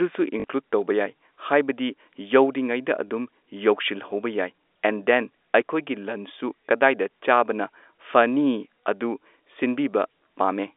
ꯑꯗꯨꯁꯨ ꯏꯟꯀ꯭ꯂꯨꯗ ꯇꯧꯕ ꯌꯥꯏ ꯍꯥꯏꯕꯗꯤ ꯌꯧꯔꯤꯉꯩꯗ ꯑꯗꯨꯨꯝ ꯌꯧꯁꯤꯜꯍꯧꯕ ꯌꯥꯏ ꯑꯦꯟ ꯗꯦꯟ ꯑꯩꯈꯣꯏꯒꯤ ꯂꯟꯆꯁꯨ ꯀꯗꯥꯏꯗ ꯆꯥꯕꯅ ꯐꯅꯤ ꯑꯗꯨ ꯁꯤꯟꯕꯤꯕ ꯄꯥꯝꯃꯦ